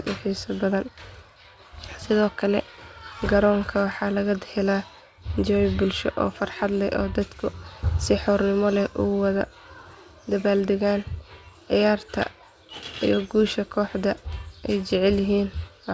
u xiiso badan sidoo kale garoonka waxaa laga helaa jawi bulsho oo farxad leh oo dadku si xurmo leh ugu wada dabaaldegaan ciyaarta iyo guusha kooxda ay jecel yihiin